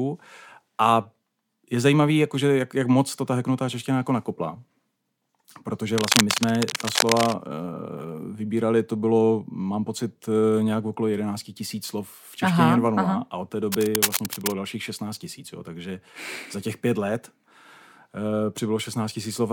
A je zajímavý, jakože, jak, jak moc to ta heknutá čeština jako nakopla. Protože vlastně my jsme ta slova e, vybírali, to bylo, mám pocit, e, nějak okolo 11 tisíc slov v češtině 2.0 a od té doby vlastně přibylo dalších 16 tisíc. Takže za těch pět let Eh, přibylo 16 tisíc slov